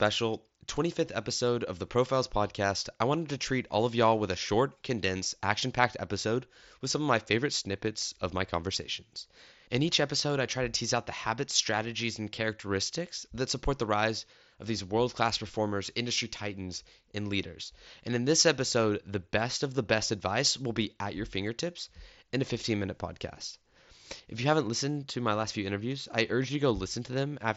special 25th episode of the Profiles Podcast, I wanted to treat all of y'all with a short, condensed, action packed episode with some of my favorite snippets of my conversations. In each episode, I try to tease out the habits, strategies, and characteristics that support the rise of these world class performers, industry titans, and leaders. And in this episode, the best of the best advice will be at your fingertips in a 15 minute podcast. If you haven't listened to my last few interviews, I urge you to go listen to them after